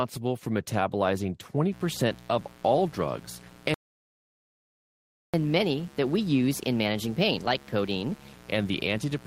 responsible for metabolizing 20% of all drugs and many that we use in managing pain, like codeine and the antidepressant called nortriptyline.